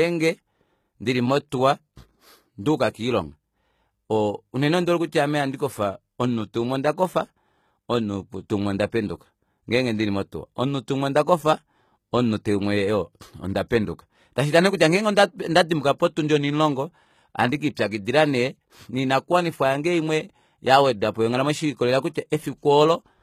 ngenge ndili moutuwa ndayuka koilonga unene ondihole kutya ame ohandikofa omunute umwe ondakofa omunute umwe ondapenduka ngeenge ndili motuwa omunute umwe ondakofa omunute umwe ondapenduka kashina neekutya ngenge onda dimbuka potundi onimulungo ohandi kiipyakidila nee noinakuwanifwa yange imwe yawedwapo shelikolela kutya efiku oolo